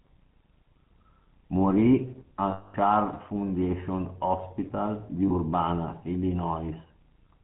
Morì al Carle Foundation Hospital di Urbana, Illinois.